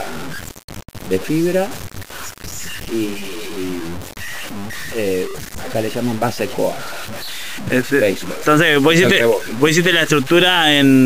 de fibra y eh, acá le llaman base coa. Este, entonces, vos hiciste, la estructura